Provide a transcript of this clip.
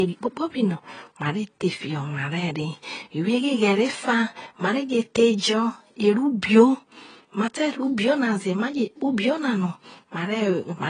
rikpo kpobi no mere re owo ogho ghere eja ma je the ejo ero ubio ma ro ubio na ze ma re